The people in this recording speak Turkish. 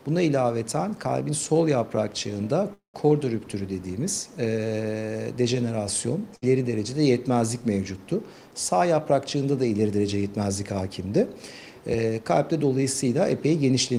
Buna ilaveten kalbin sol yaprakçığında korda rüptürü dediğimiz e, dejenerasyon, ileri derecede yetmezlik mevcuttu. Sağ yaprakçığında da ileri derece yetmezlik hakimdi. E, ee, kalp dolayısıyla epey genişlemişti,